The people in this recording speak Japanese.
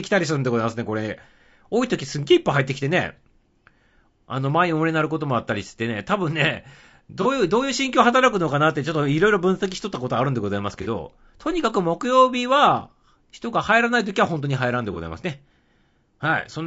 きたりするんでございますね、これ。多い時すっげえいっぱい入ってきてね。あの、前に俺になることもあったりしてね、多分ね、どういう、どういう心境働くのかなってちょっといろいろ分析しとったことあるんでございますけど、とにかく木曜日は人が入らない時は本当に入らんでございますね。はい、そん